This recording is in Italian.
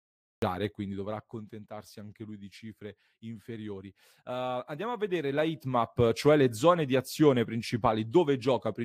pareggiare, quindi dovrà accontentarsi anche lui di cifre inferiori. Uh, andiamo a vedere la hitmap, cioè le zone di azione principali, dove gioca